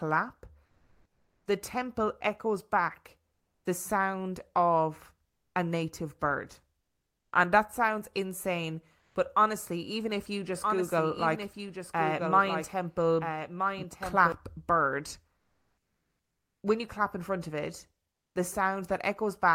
clap, the temple echoes back the sound of a native bird. And that sounds insane, but honestly, even if you just Google like uh, Mayan temple clap bird, when you clap in front of it, the sound that echoes